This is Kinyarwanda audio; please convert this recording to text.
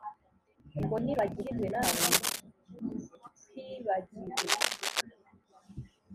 ngo nibagirwe nawe nkwibagirwe